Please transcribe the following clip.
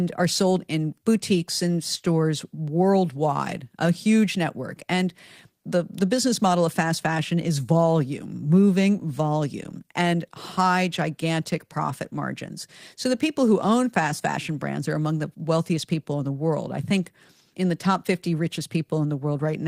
are sold in boutiques and stores worldwide, a huge network. And the, the business model of fast fashion is volume, moving volume, and high, gigantic profit margins. So the people who own fast fashion brands are among the wealthiest people in the world. I think in the top 50 richest people in the world right